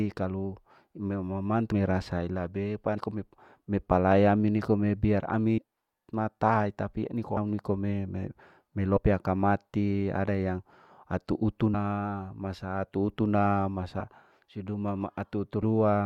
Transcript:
kalu mama mantu merasa elabe pa nikome me palaeami nikome pea ami matahi tapi niko anau nikome me melope akamati ada yang hatu utuna masa hatu utuna masa siduimama atu tudua